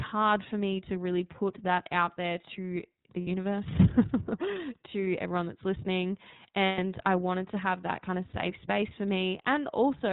hard for me to really put that out there to the universe, to everyone that's listening. And I wanted to have that kind of safe space for me. And also,